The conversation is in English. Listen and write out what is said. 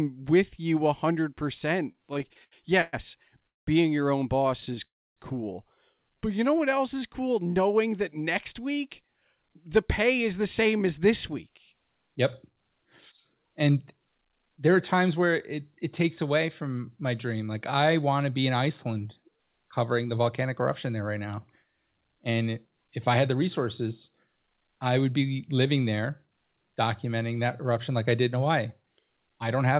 I'm with you 100%. Like yes, being your own boss is cool. But you know what else is cool? Knowing that next week the pay is the same as this week. Yep. And there are times where it, it takes away from my dream. Like I want to be in Iceland covering the volcanic eruption there right now. And if I had the resources, I would be living there documenting that eruption like I did in Hawaii. I don't have